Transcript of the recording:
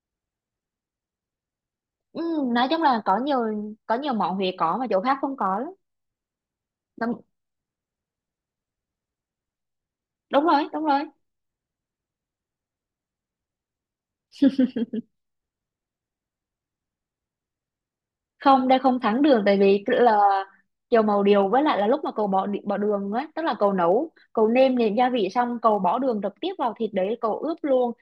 ừ, nói chung là có nhiều có nhiều món Huế có mà chỗ khác không có lắm đúng, đúng rồi đúng rồi không đây không thắng đường tại vì tức là dầu màu điều với lại là lúc mà cậu bỏ đi- bỏ đường ấy tức là cậu nấu cậu nêm nếm gia vị xong cậu bỏ đường trực tiếp vào thịt đấy cậu ướp luôn